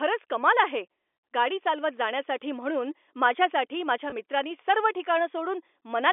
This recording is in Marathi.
खरंच कमाल आहे, गाडी चालवत जाण्यासाठी म्हणून माझ्यासाठी माझ्या मित्रांनी सर्व ठिकाणं सोडून मनालीची